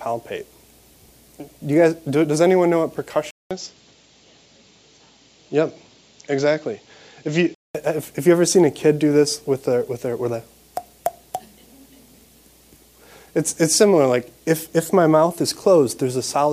palpate. you guys, do, does anyone know what percussion is? Yep, exactly. If you if, if you ever seen a kid do this with their with their with a it's, it's similar, like if, if my mouth is closed, there's a solid